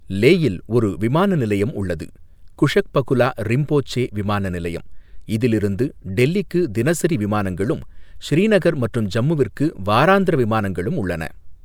லேயில் ஒரு விமான நிலையம் உள்ளது குஷக் பகுலா ரிம்போச்சே விமான நிலையம் இதிலிருந்து டெல்லிக்கு தினசரி விமானங்களும் ஸ்ரீநகர் மற்றும் ஜம்முவிற்கு வாராந்திர விமானங்களும் உள்ளன.